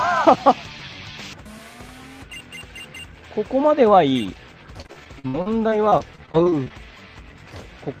ここまではいい。問題は、あう。こっ